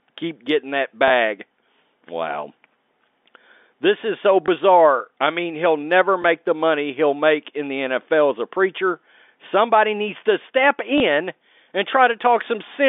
keep getting that bag. Wow. This is so bizarre. I mean, he'll never make the money he'll make in the NFL as a preacher. Somebody needs to step in and try to talk some sense